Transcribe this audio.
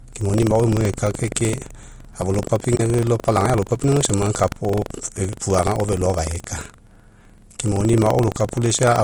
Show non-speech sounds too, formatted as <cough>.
moni mao emuai ageka <hesitation> afolo papinauga velo, apalagai alopapinauga samaga, kapa agao <hesitation> puaga agao velo afueka. Ke moni mao lokapulaisa,